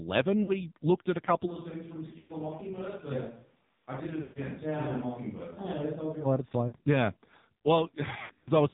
11, we looked at a couple of scenes from To Kill Mockingbird, but yep. I did it again To yeah, Kill a Mockingbird. I know, so I was going to let it slide. Yeah. Well, because I was